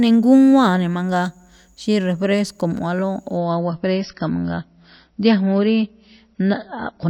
ma̱ꞌ-naꞌnengúwáan ne̱ mangaa, xí refresco mu̱ꞌwanló o agua fresca mbo̱ꞌ, diáajuun ríí na̱ꞌ-a̱ꞌkho̱